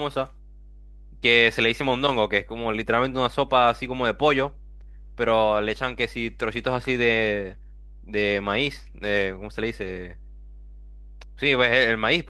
famosa. que se le dice mondongo, que es como literalmente una sopa así como de pollo, pero le echan que si trocitos así de, de maíz, de, ¿cómo se le dice? Sí, pues el, el maíz,